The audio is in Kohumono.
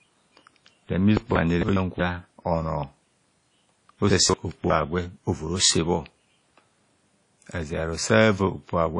agwo ava se bha aze aro sava okpoho agwo